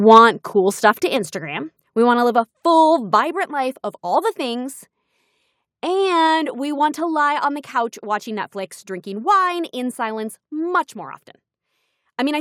want cool stuff to Instagram. We want to live a full, vibrant life of all the things. And we want to lie on the couch watching Netflix, drinking wine in silence much more often. I mean, I